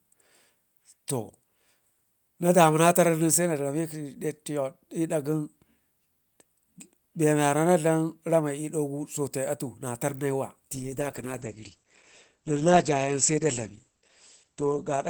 to na damuna taran nen sai na ramikshi l'da cewa l'dak gɗn bemewa na na dlam rama l'doguso atu na tarnewa teye dakə na dagəri, nen na jayan se da dlami to gaada